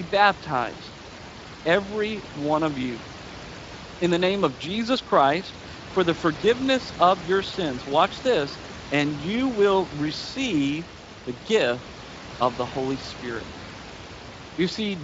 baptized, every one of you, in the name of Jesus Christ for the forgiveness of your sins. Watch this, and you will receive the gift of the Holy Spirit. You see,